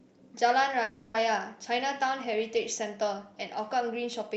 Jalan Raya Chinatown Heritage Centre and Hougang Green Shopping